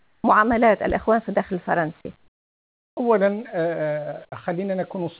معاملات الإخوان في الداخل الفرنسي اولا آه، آه، خلينا نكون